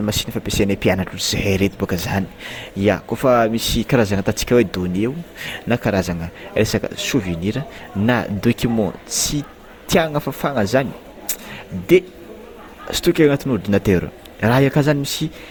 machine fampiasanay mpianatra zahe reto bôka zany, ia kofa misy karazana atantsika donnée na karazana resaka souvenir na document tsy tiagna fafagna zany de stôkeo agnatin'ny ordinateur raha akao zany misy